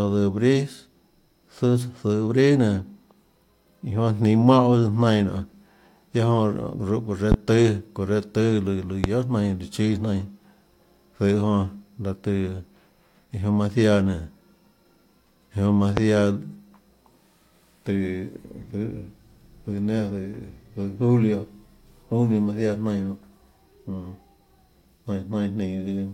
zøhå abril zøhås abril nenã iã jonã jninå mánhã bahâ tsøã jnainã nionê guiaã jonã nonê ruu reã tùâ çounã reã tùâ lùã lùã guiohà jnainã chíâ jnainã zøhå jonã láhå tùhå iã jonã manã ziaã nénå iã jonã manã ziaã tùhå tùhå zøhå enero zøhå julio junio manã ziaã jnianã jonã jmm jnainã jnainã jninå